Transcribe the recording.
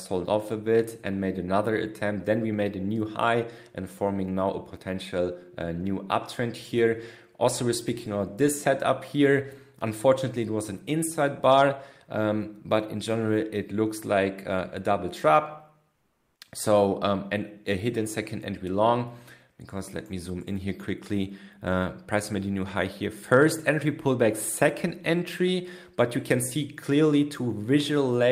sold off a bit and made another attempt then we made a new high and forming now a potential uh, new uptrend here also we're speaking about this setup here unfortunately it was an inside bar um, but in general it looks like uh, a double trap so um, and a hidden second entry long because let me zoom in here quickly. Uh, price made a new high here. First entry pullback, second entry, but you can see clearly two visual legs